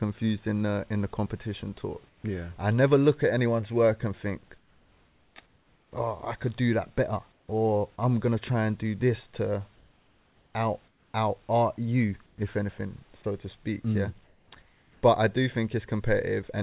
confused in the in the competition talk. Yeah. I never look at anyone's work and think, Oh, I could do that better or I'm gonna try and do this to out out art you, if anything, so to speak. Mm. Yeah. But I do think it's competitive and